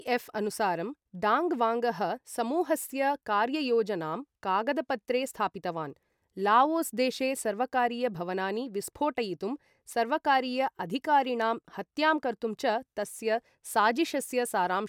अनुसारं डाङ्ग वाङ्गः समूहस्य कार्ययोजनां कागदपत्रे स्थापितवान्, लाओस् देशे सर्वकारीयभवनानि विस्फोटयितुं, सर्वकारीय अधिकारिणां हत्यां कर्तुं च तस्य साजिशस्य सारांशं